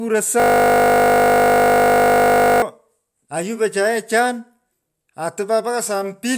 sany. aa yupon chayechan aa tapan mbaka saa mbili.